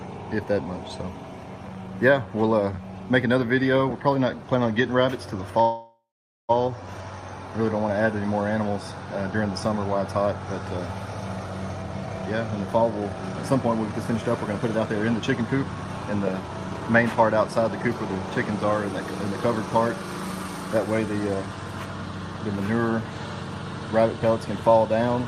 if that much. So yeah, we'll uh, make another video. We're probably not planning on getting rabbits to the fall. Really don't want to add any more animals uh, during the summer while it's hot, but uh, yeah, in the fall, we'll, at some point we'll get this finished up. We're gonna put it out there in the chicken coop in the main part outside the coop where the chickens are in the, in the covered part. That way the, uh, the manure rabbit pellets can fall down